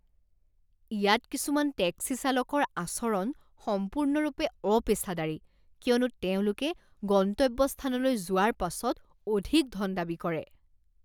ইয়াত কিছুমান টেক্সি চালকৰ আচৰণ সম্পূৰ্ণৰূপে অপেচাদাৰী কিয়নো তেওঁলোকে গন্তব্যস্থানলৈ যোৱাৰ পাছত অধিক ধন দাবী কৰে।